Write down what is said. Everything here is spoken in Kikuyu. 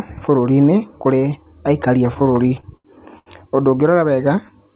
bũrũri-inĩ kũrĩ aikari a bũrũri. Ũndũ ũngĩrora wega,